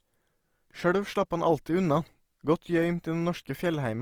Sjølv slapp han alltid unna , godt gøymd i den norske fjellheimen.